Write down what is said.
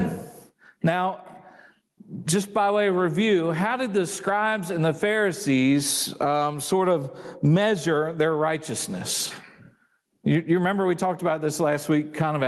Now, just by way of review, how did the scribes and the Pharisees um, sort of measure their righteousness? You, you remember we talked about this last week, kind of